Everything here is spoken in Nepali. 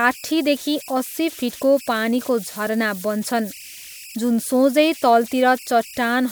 साट्ठीदेखि अस्सी फिटको पानीको झरना बन्छन्, जुन सोझै तल्तिर चट्टानहरूमा